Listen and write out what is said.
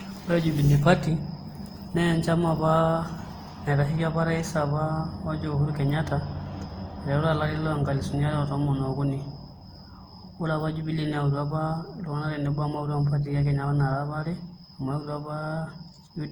Ore Jubilee party naa enchama apa naitasheiki apa orais apa oji Uhuru Kenyatta aiteru tolari loonkalifuni aare otomon ookuni ore apa Jubilee neyautua iltung'anak tenebo amu eyautua mpatii ake ninye apa naara are amu eyautua